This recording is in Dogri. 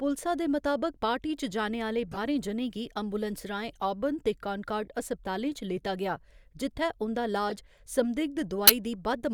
पुलसा दे मताबक, पार्टी च जाने आह्‌ले बाह्‌रें जनें गी एम्बुलेंस राहें आबर्न ते कानकार्ड अस्पतालें च लेता गेआ, जित्थै उं'दा लाज संदिग्ध दोआई दी बद्ध